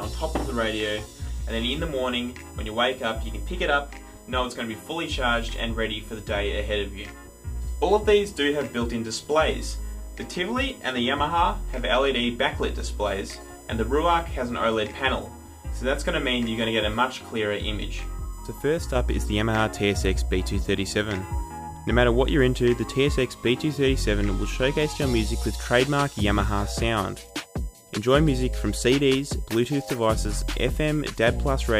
on top of the radio and then in the morning when you wake up you can pick it up, know it's going to be fully charged and ready for the day ahead of you. All of these do have built-in displays. The Tivoli and the Yamaha have LED backlit displays and the Ruark has an OLED panel, so that's going to mean you're going to get a much clearer image. So first up is the Yamaha TSX B237. No matter what you're into, the TSX B237 will showcase your music with trademark Yamaha sound. Enjoy music from CDs, Bluetooth devices, FM, DAB Plus